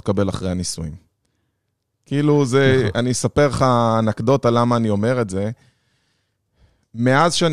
תקבל אחרי הנישואים. כאילו זה, נכון. אני אספר לך אנקדוטה למה אני אומר את זה. מאז שאני